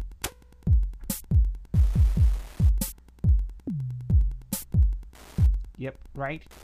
right